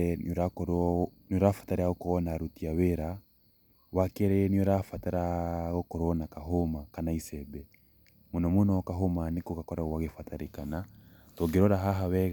nĩũrabatara gũkorwo na aruti a wĩra. Wa kerĩ, nĩũrabatara gũkorwo na kahũma kana icembe, mũno mũno kahũma nĩko gakoragwo gagĩbatarĩkana, ta ũngĩrora haha wega